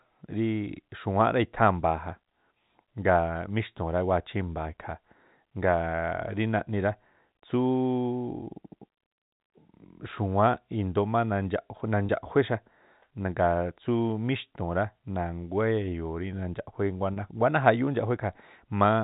xu̱wáánꞌ i̱tháa̱n mba̱a̱ ja, ngaa̱ míxtu̱u̱n rá wáa̱ chímba̱a̱ ikhaa̱. Ngaa̱ rí naꞌni rá, tsúúꞌ xu̱wáánꞌ i̱ndóó má nandxaꞌjué, nandxaꞌjué xa, gaa̱ tsú mixtu̱u̱n rá na̱nguá e̱yo̱o̱ rí nandxaꞌjué nguáná, nguáná jayuuꞌ ú indxaꞌjué ikhaa̱ mááꞌ